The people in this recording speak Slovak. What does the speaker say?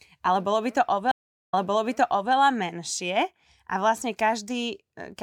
ale bolo by to mhm. oveľa menšie a vlastne každý,